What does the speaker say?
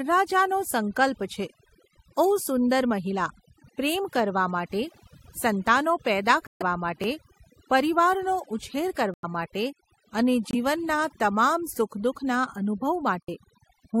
વરરાજાનો સંકલ્પ છે, ઓ સુંદર મહિલા, પ્રેમ કરવા માટે, સંતાનો પેદા કરવા માટે, પરિવારનો ઉછેર કરવા માટે અને જીવનના તમામ સુખ દુખના અનુભવ માટે હું